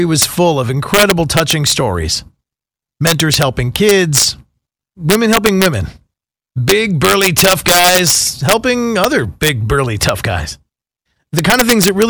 was full of incredible, touching stories mentors helping kids, women helping women, big, burly, tough guys helping other big, burly, tough guys. The kind of things that really